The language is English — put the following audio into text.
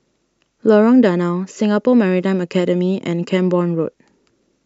Lorong Danau Singapore Maritime Academy and Camborne Road